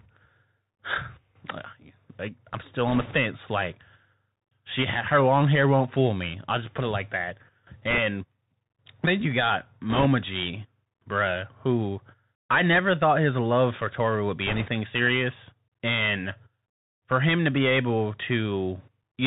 like I'm still on the fence like she ha- her long hair won't fool me. I'll just put it like that. And then you got Momiji, bruh, who I never thought his love for Toru would be anything serious. And for him to be able to, you